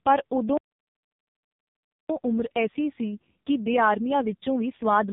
ਪਰ ਓਦੋਂ ਉਮਰ ਐੱਸੀ ਸੀ ਕੀ ਬੇਆਰਮੀਆਂ ਵਿਚੋਂ ਵੀ ਸੁਆਦ